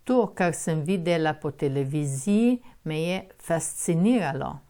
To, kar sem videla po televiziji, me je fasciniralo.